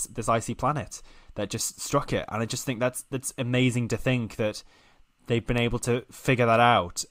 this icy planet that just struck it. And I just think that's that's amazing to think that they've been able to figure that out.